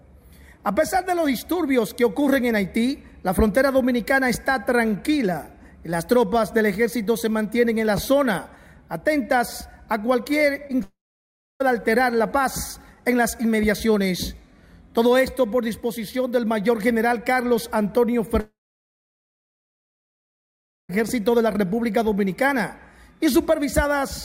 A pesar de los disturbios que ocurren en Haití, la frontera dominicana está tranquila y las tropas del ejército se mantienen en la zona, atentas a cualquier pueda alterar la paz en las inmediaciones. Todo esto por disposición del mayor general Carlos Antonio Fernández Ejército de la República Dominicana, y supervisadas